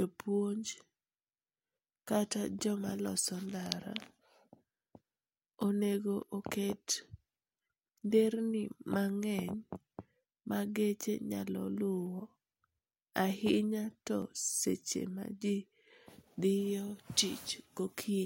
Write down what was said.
jopuonj kata joma loso ndara onego oket nderni mang'eny ma geche nyalo luwo ahinya to seche ma ji thiyo tich gokinyi